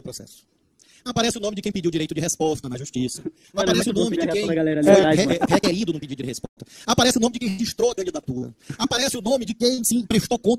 ao processo aparece o nome de quem pediu direito de resposta na justiça. aparece o nome de quem foi né? requerido no pedido de resposta. Aparece o nome de quem registrou a candidatura. Aparece o nome de quem, sim, prestou contas